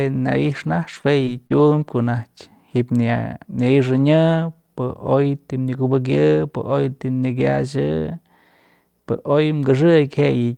na i'xnaxë jue yë tyum ko'o najtyë ji'ib nay nayxanyë pë oy të nëkyubëkyë pë oy tëm nëkyaxë pë oy këxëk je'e yë